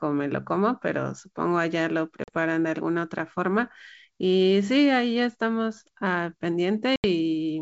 me lo como, pero supongo allá lo preparan de alguna otra forma. Y sí, ahí estamos al pendiente y,